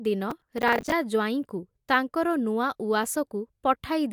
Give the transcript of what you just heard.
ରାଜା ଜ୍ଵାଇଁଙ୍କୁ ତାଙ୍କର ନୂଆ ଉଆସକୁ ପଠାଇଦେଲେ